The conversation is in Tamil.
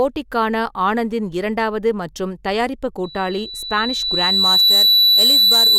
போட்டிக்கான ஆனந்தின் இரண்டாவது மற்றும் தயாரிப்பு கூட்டாளி ஸ்பானிஷ் கிராண்ட்மாஸ்டர் எலிஸ்பார்